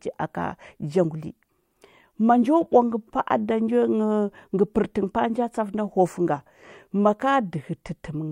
aka janguli manja bwa ngə pa’a da ngə pərtə pa’a nja tsafənɗa hwafə nga, maka dəhətə təm